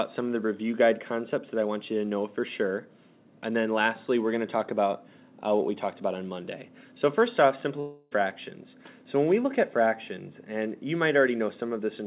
some of the review guide concepts that I want you to know for sure. And then lastly, we're going to talk about uh, what we talked about on Monday. So first off, simplifying fractions. So when we look at fractions, and you might already know some of this